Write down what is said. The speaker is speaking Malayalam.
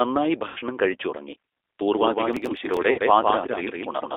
നന്നായി ഭക്ഷണം കഴിച്ച് ഉറങ്ങി പൂർവ്വാധികം ഉശിരോടെ പാതിരാത്രിയിൽ ഉണർന്നു.